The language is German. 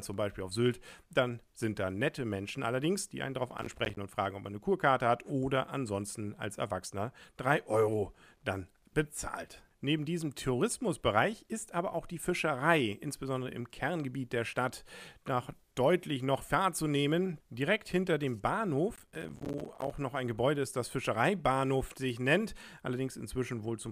zum Beispiel auf Sylt. Dann sind da nette Menschen allerdings, die einen darauf ansprechen und fragen, fragen, ob man eine Kurkarte hat oder ansonsten als Erwachsener 3 Euro dann bezahlt. Neben diesem Tourismusbereich ist aber auch die Fischerei, insbesondere im Kerngebiet der Stadt, nach deutlich noch wahrzunehmen. Direkt hinter dem Bahnhof, äh, wo auch noch ein Gebäude ist, das Fischereibahnhof sich nennt, allerdings inzwischen wohl zum